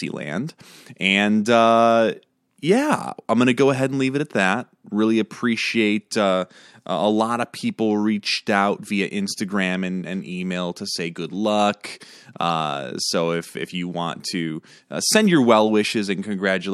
land, and. Uh, yeah, I'm going to go ahead and leave it at that. Really appreciate uh, a lot of people reached out via Instagram and, and email to say good luck. Uh, so if, if you want to uh, send your well wishes and congratulations,